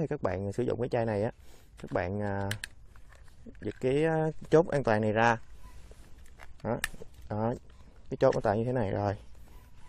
thì các bạn sử dụng cái chai này á các bạn uh, giật cái uh, chốt an toàn này ra đó, đó cái chốt an toàn như thế này rồi